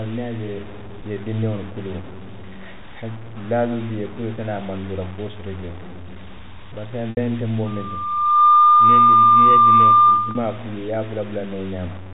niŋ i ye a je i ye dindiŋolu kuluu, ha dulaa le bi jee puru i kanaa mantoora kuo soto jee, bari saayiŋ n be ñiŋ tenboo miŋ to, niŋ i ye dindiŋo niŋ i ye dindiŋo kuluu i maŋ a kuluu i ye a bula bulanna wo ñaama,